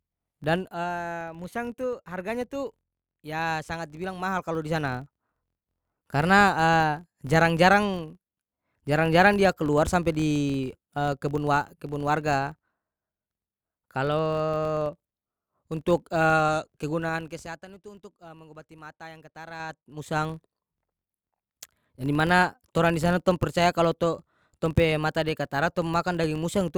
Dan harganya tu yah sangat dbilang mahal kalu di sana karena jarang-jarang- jarang-jarang dia keluar sampe di kebun wa- kebun warga,, kalo untuk kegunaan kesehatan itu untuk mengobati mata yang ketarat musang yang di mana torang di sana tong percaya kalo to- tong pe mata dia katarat tong makang daging musang tu